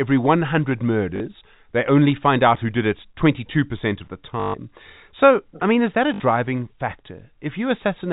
every 100 murders, they only find out who did it 22% of the time. So, I mean, is that a driving factor? If you assassinate